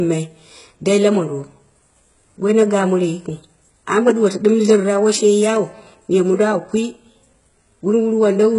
mai dai la mondou woi na gaamoro yikiu amma ba ɗuwoto lɨrraa woi she yaiu miya mondo awu kwii, wurikwu an doo